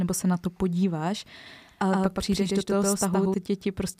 nebo se na to podíváš, ale pak přijdeš do toho vztahu, ty ti